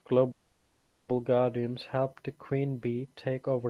ex-Global Guardians helped the Queen Bee take over